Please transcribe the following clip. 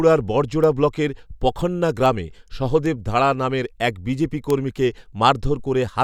বড়জোড়া ব্লকের পখন্না গ্রামে সহদেব ধাড়া নামের এক বিজেপি কর্মীকে মারধর করে হাত